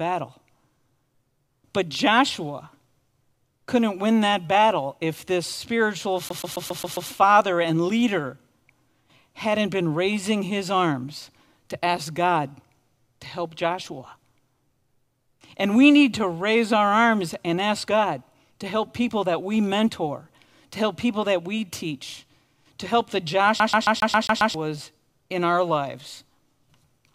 battle. But Joshua couldn't win that battle if this spiritual father and leader hadn't been raising his arms to ask God to help Joshua. And we need to raise our arms and ask God to help people that we mentor, to help people that we teach, to help the Joshuas in our lives.